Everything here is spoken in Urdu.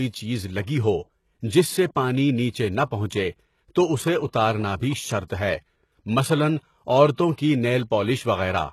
چيز لگى ہو جس سے پانی نیچے نہ پہنچے تو اسے اتارنا بھی شرط ہے، مثلا عورتوں کی نیل پالش وغیرہ.